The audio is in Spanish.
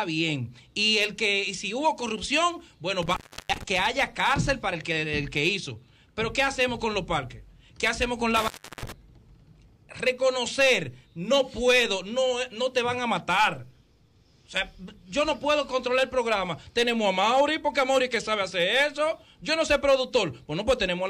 bien. Y el que si hubo corrupción, bueno, que haya cárcel para el que, el que hizo. Pero ¿qué hacemos con los parques? ¿Qué hacemos con la Reconocer, no puedo, no, no te van a matar. O sea, yo no puedo controlar el programa. Tenemos a Mauri, porque a Mauri que sabe hacer eso. Yo no sé productor. Bueno, pues tenemos a